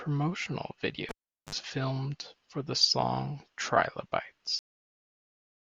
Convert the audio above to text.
promotional video filmed for the song "Trilobites".